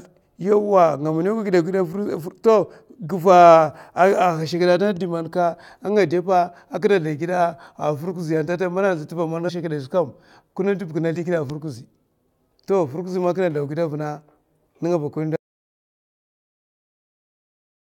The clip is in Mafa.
yawa nga minawkai gid, a gida vur giva a bashakida a tant diman ka nga depa akma sldigida a firkuszi tanta mana hashakida azha kam kina diba kina sldaw gida firkuzi to firkuzi man kina sldaw gida vina ninga ba a kwul ndou kina,